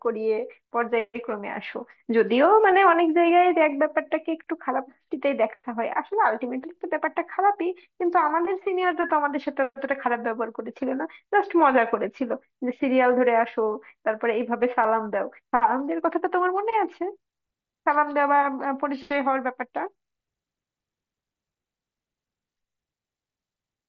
করিয়ে পর্যায়ক্রমে আসো যদিও মানে অনেক জায়গায় র্যাগ ব্যাপারটাকে একটু খারাপ দৃষ্টিতেই দেখা হয় আসলে আলটিমেটলি তো ব্যাপারটা খারাপই কিন্তু আমাদের সিনিয়ররা তো আমাদের সাথে অতটা খারাপ ব্যবহার করেছিল না জাস্ট মজা করেছিল যে সিরিয়াল ধরে আসো তারপরে এইভাবে সালাম দাও সালাম দেওয়ার কথাটা তোমার মনে আছে সালাম দেওয়া বা আহ, পরিচয় হওয়ার ব্যাপারটা